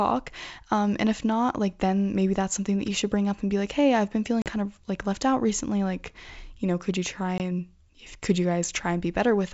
talk. Um, and if not, like, then maybe that's something that you should bring up and be like, hey, I've been feeling kind of like left out recently. Like, you know, could you try and could you guys try and be better with